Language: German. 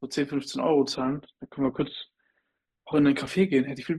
so 10 15 Euro zahlen, dann können wir kurz Auch in einen Café gehen, hätte ich viel